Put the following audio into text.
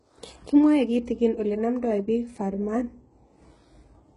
Kimwae kitigin ole namdoi piik Fuhrmann